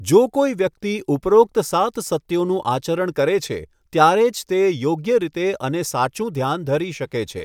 જો કોઈ વ્યકિત ઉપરોક્ત સાત સત્યોનું આચરણ કરે છે ત્યારે જ તે યોગ્ય રીતે અને સાચું ધ્યાન ધરી શકે છે.